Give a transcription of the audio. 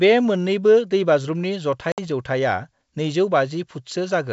बे मोन्नैबो दैबाज्रुमनि जथाय जौथाया 250 फुटसो जागोन।